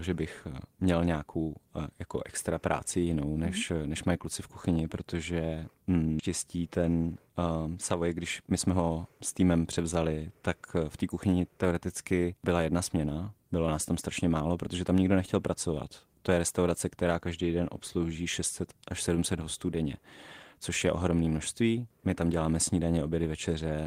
že bych eh, měl nějakou eh, jako extra práci jinou mhm. než, mm. než mají kluci v kuchyni, protože mm, neštěstí ten um, Savoy, když my jsme ho s týmem převzali, tak v té kuchyni teoreticky byla jedna směna. Bylo nás tam strašně málo, protože tam nikdo nechtěl pracovat. To je restaurace, která každý den obslouží 600 až 700 hostů denně, což je ohromné množství. My tam děláme snídaně, obědy, večeře,